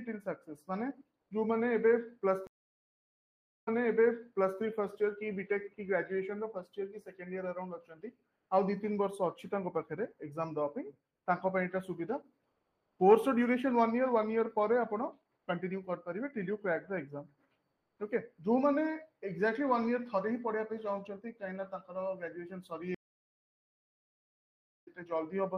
सक्से मैंने जो मैंने प्लस थ्री फर्स्ट इयर की बीटेक की ग्राजुएसन फर्स्ट इयर की सेकेंड इयर अराउंड अच्छा आउ दी तीन वर्ष अच्छी पाखे एक्जाम दवापी ताकि सुविधा course duration one year one year पर कंटिन्यू करेंगे till you crack the exam okay जो मैंने एक्जाक्टली वन ईयर थे ही पढ़ाई चाहते कहीं ग्राजुएसन सरी जल्दी हम